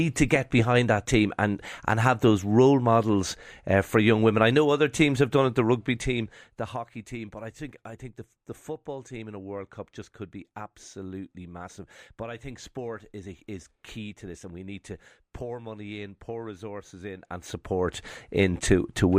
need to get behind that team and, and have those role models uh, for young women. I know other teams have done it, the rugby team, the hockey team, but I think I think the the football team in a World Cup just could be absolutely massive. But I think sport is a, is key to this, and we need to pour money in, pour resources in, and support into to